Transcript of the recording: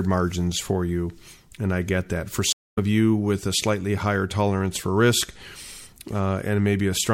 margins for you, and I get that. For some of you with a slightly higher tolerance for risk uh, and maybe a